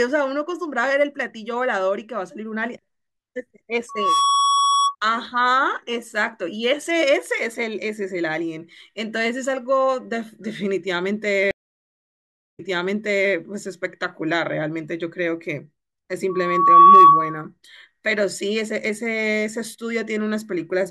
o sea, uno acostumbrado a ver el platillo volador y que va a salir un alien. Ese es. Ajá, exacto. Y ese, ese es el, ese es el alien. Entonces es algo def- definitivamente pues, espectacular. Realmente yo creo que es simplemente muy bueno. Pero sí, ese, ese, ese estudio tiene unas películas